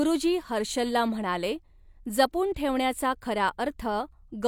गुरूजी हर्षलला म्हणाले, जपून ठेवण्याचा खरा अर्थ